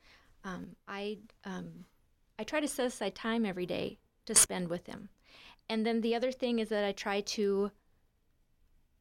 Um, I um, I try to set aside time every day to spend with Him, and then the other thing is that I try to